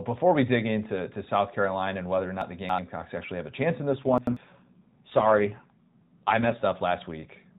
before we dig into to South Carolina and whether or not the Gamecocks actually have a chance in this one, sorry, I messed up last week